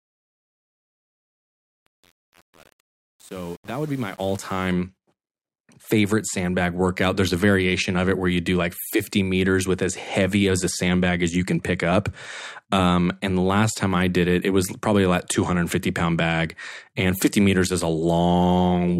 chance of injuring it doing something athletic. So that would be my all time favorite sandbag workout. There's a variation of it where you do like 50 meters with as heavy as a sandbag as you can pick up. Um, and the last time I did it, it was probably like 250 pound bag, and 50 meters is a long